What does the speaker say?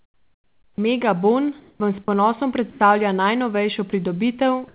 Megabon vam s ponosom predstavlja najnovejšo pridobitev